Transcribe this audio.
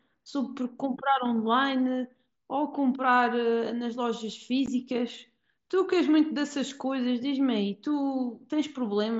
sobre comprar online ou comprar eh, nas lojas físicas. Tu que és muito dessas coisas, diz-me aí, tu tens problemas